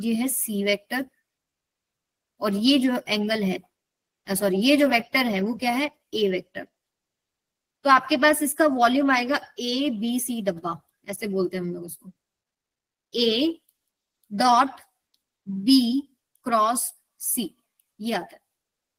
लीजिए है C vector और ये जो एंगल है सॉरी ये जो वेक्टर है वो क्या है ए वेक्टर तो आपके पास इसका वॉल्यूम आएगा ए बी सी डब्बा ऐसे बोलते हैं हम लोग उसको a dot B cross c ये आता है